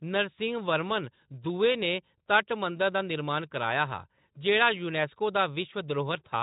नरसिंहवर्मन दुए ने तट मंदर दा निर्माण कराया हा, जेह्‌‌ड़ा यूनेस्को दा विश्व धरोह्ऱ थाह्‌‌‌र